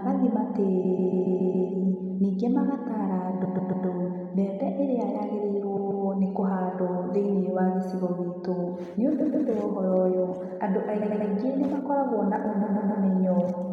magathima tĩĩri, ningĩ magataara andũ mbembe ĩrĩa yagĩrĩirwo nĩ kũhandwo thĩiniĩ wa gĩcigo gitu. Nĩũndũ wa ũhoro ũyũ, andũ aingĩ nĩ makoragwo na ũmenyo